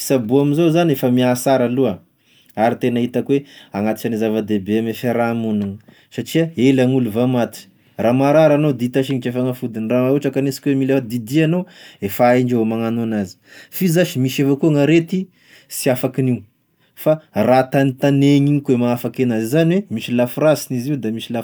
fisaboa amzao zany efa mihasara aloha ary tena hitako hoe agnati- agnisan'ny zavadehibe ame fiaraha-mognina satria ela gn'olo vao maty, raha marary anao d'hita signitry e fanafodiny, raha ohatra ka hanesika hoe mila didia anao efa haindreo avao magnano anazy, f'izy zash, misy avao koa gn'arety sy afakin'io, fa raha tanitanehiny igny koa mahaafaky anazy, izany hoe misy lafirasiny izy io da misy